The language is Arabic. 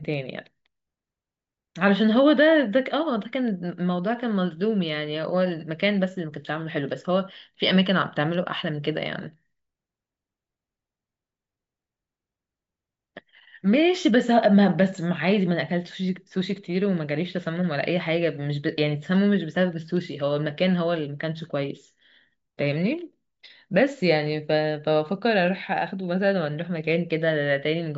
تاني يعني علشان هو ده ده ك- اه ده كان الموضوع كان مظلوم يعني هو المكان بس اللي ما كانش عامله حلو بس هو في اماكن عم بتعمله احلى من كده يعني ماشي بس ه- ما بس ما عادي ما انا اكلت سوشي, سوشي كتير وما جاليش تسمم ولا اي حاجه مش ب... يعني التسمم مش بسبب السوشي هو المكان هو اللي ما كانش كويس فاهمني بس يعني ف... فبفكر اروح اخده مثلا ونروح مكان كده تاني